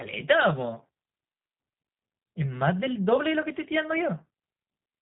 caleta, po. Es más del doble de lo que estoy tirando yo.